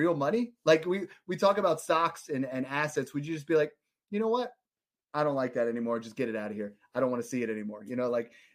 real money? Like we we talk about stocks and, and assets. Would you just be like, you know what? I don't like that anymore. Just get it out of here. I don't want to see it anymore. You know, like